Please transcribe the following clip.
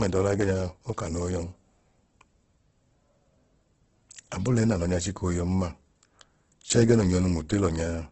ẹdọọla ẹgẹnya yọ ok'anọọ yọn. Abolẹẹ n'anọ nyai chiko yọn maa chẹẹ ẹgẹ nun yọ nun w'utailor nyaa